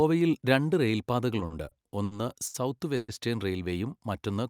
ഗോവയിൽ രണ്ട് റെയിൽ പാതകളുണ്ട്, ഒന്ന് സൗത്ത് വെസ്റ്റേൺ റെയിൽവേയും മറ്റൊന്ന്